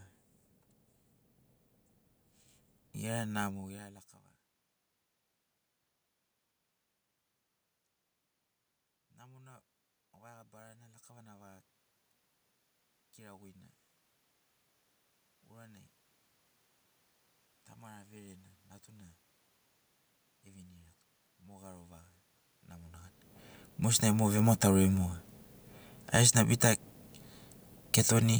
ḡera namo ḡera lakava namona vaḡa barana lakavana vaḡa kiraḡoina uranai tamara verena natuna evinirato mo ḡaro vaḡa namona ḡana moḡesina mo vemataurai moḡa aiḡesina bita ketoni